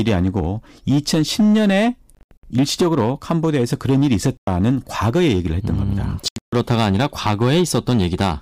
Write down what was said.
일이 아니고 2010년에 일시적으로 캄보디아에서 그런 일이 있었다는 과거의 얘기를 했던 음, 겁니다. 지금 그렇다가 아니라 과거에 있었던 얘기다.